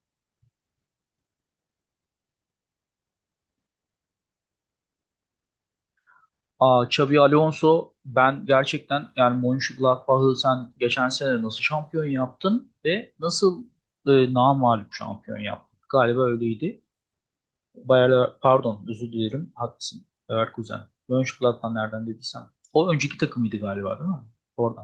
Aa, Xabi Alonso ben gerçekten yani Mönchengladbach'ı sen geçen sene nasıl şampiyon yaptın ve nasıl e, namağlup şampiyon yaptın? Galiba öyleydi. Bayer Lever- pardon özür dilerim haklısın. Leverkusen. Mönchengladbach nereden dediysem. O önceki takımıydı galiba değil mi? Oradan.